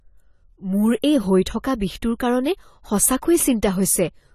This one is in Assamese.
মোৰ এই হৈ থকা বিষটোৰ কাৰণে সঁচাকৈয়ে চিন্তা হৈছে।